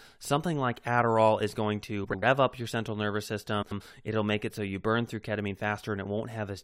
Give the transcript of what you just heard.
Something like Adderall is going to rev up your central nervous system. It'll make it so you burn through ketamine faster and it won't have as